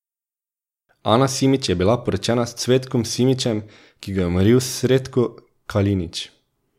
Ana Simić je bila poročena s Cvetkom Simićem, ki ga je umoril Sretko Kalinić.